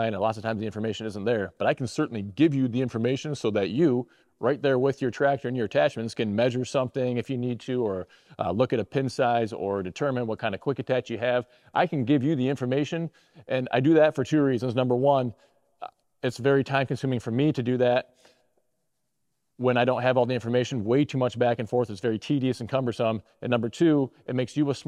And lots of times the information isn't there, but I can certainly give you the information so that you, right there with your tractor and your attachments, can measure something if you need to, or uh, look at a pin size, or determine what kind of quick attach you have. I can give you the information, and I do that for two reasons. Number one, uh, it's very time consuming for me to do that when I don't have all the information, way too much back and forth. It's very tedious and cumbersome. And number two, it makes you a